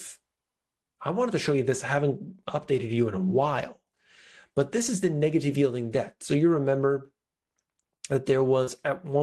I wanted to show you this. I haven't updated you in a while, but this is the negative yielding debt. So you remember that there was at one